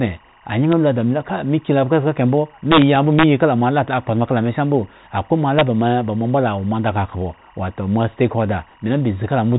ayan da me la kai me ki lo abgo zga kahe mbo me yi mbo, me yi kala mbo utmu kala sha mboo akwai mala ba me ba mo mbo la wo mo andakhpopo wato me stage holder me la me bi zi kala mo mbo